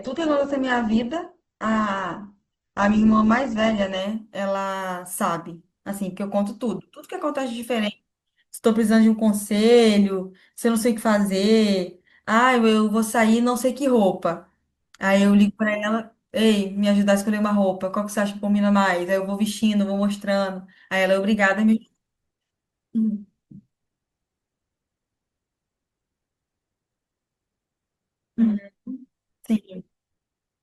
tudo que acontece na minha vida, a, a minha irmã mais velha, né? Ela sabe. Assim, porque eu conto tudo. Tudo que acontece de diferente. Se estou precisando de um conselho, se eu não sei o que fazer. Ah, eu, eu vou sair, não sei que roupa. Aí eu ligo para ela, ei, me ajudar a escolher uma roupa. Qual que você acha que combina mais? Aí eu vou vestindo, vou mostrando. Aí ela é obrigada a me. Uhum. Sim.